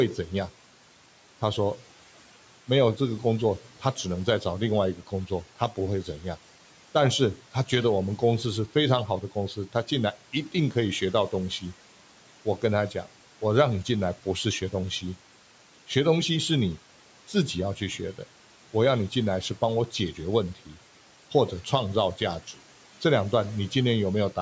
怎样？他说。没有这个工作，他只能再找另外一个工作，他不会怎样。但是他觉得我们公司是非常好的公司，他进来一定可以学到东西。我跟他讲，我让你进来不是学东西，学东西是你自己要去学的。我要你进来是帮我解决问题或者创造价值。这两段你今天有没有答